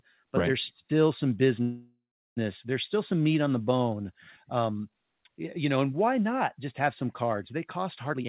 but right. there's still some business. There's still some meat on the bone um, you know, and why not just have some cards? They cost hardly